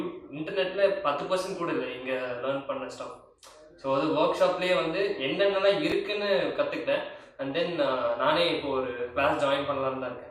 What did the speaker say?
இன்டர்நெட்டில் பத்து பர்சன்ட் கூட இல்லை இங்கே லேர்ன் பண்ண ஸ்டாப் ஸோ அது ஒர்க் ஷாப்லேயே வந்து என்னென்னலாம் இருக்குன்னு கற்றுக்கிட்டேன் அண்ட் தென் நானே இப்போ ஒரு கிளாஸ் ஜாயின் பண்ணலான்னு தான் இருக்கேன்